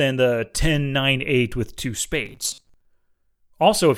than the 10 9 8 with two spades. Also, if